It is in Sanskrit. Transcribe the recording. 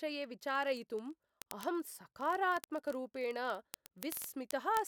विषये विचारयितुं अहं सकारात्मकरूपेण विस्मितः